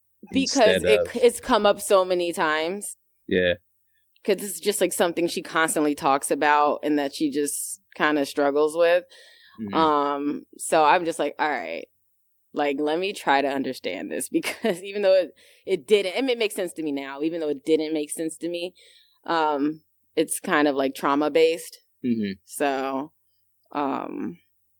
because it, it's come up so many times. Yeah. Because it's just like something she constantly talks about and that she just kind of struggles with. Mm-hmm. Um, so I'm just like, all right, like let me try to understand this because even though it, it didn't, it makes sense to me now, even though it didn't make sense to me, um, it's kind of like trauma based. Mm-hmm. So, um,